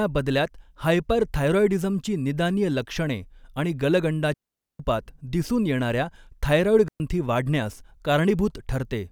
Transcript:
बदल्यात हायपरथायरॉईडीझमची निदानीय लक्षणे आणि गलगंडाच्या स्वरूपात दिसून येणाऱ्या थायरॉईड ग्रंथी वाढण्यास कारणीभूत ठरते.